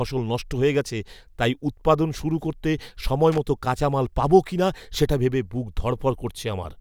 ফসল নষ্ট হয়ে গেছে তাই উৎপাদন শুরু করতে সময়মত কাঁচা মাল পাব কিনা সেটা ভেবে বুক ধড়ফড় করছে আমার!